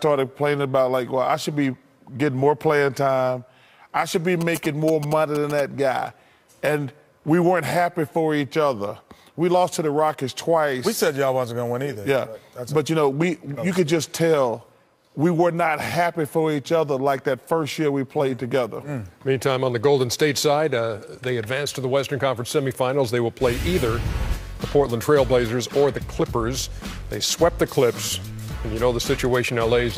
started complaining about, like, well, I should be getting more playing time. I should be making more money than that guy. And we weren't happy for each other. We lost to the Rockets twice. We said y'all wasn't going to win either. Yeah. But, but you know, we you could just tell we were not happy for each other like that first year we played together. Mm. Meantime, on the Golden State side, uh, they advanced to the Western Conference semifinals. They will play either the Portland Trailblazers or the Clippers. They swept the Clips, and you know the situation LA's